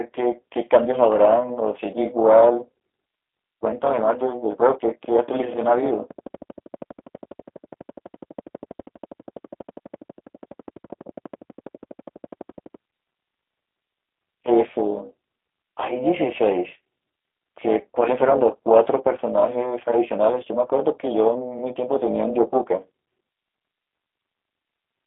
qué, qué cambios habrán o sigue igual. Cuéntame más del, del juego, qué, qué actualización ha habido. Sí, sí. Hay 16. ¿Qué, cuáles fueron los cuatro personajes adicionales? Yo me acuerdo que yo en mi tiempo tenía un Yopuka.